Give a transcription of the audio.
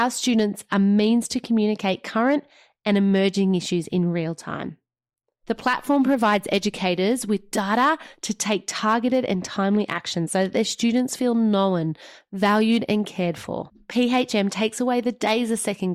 students a means to communicate current and emerging issues in real time. The platform provides educators with data to take targeted and timely action so that their students feel known, valued, and cared for. PHM takes away the days of second